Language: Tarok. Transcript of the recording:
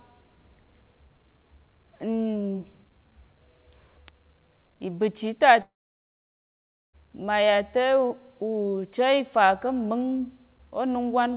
ibəchi ta maya te ucha ifa ka̱ mmíng onungwan